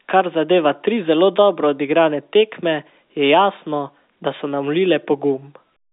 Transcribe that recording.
Kar zadeva tri zelo dobro odigrane tekme, je jasno, da so nam vlile pogum.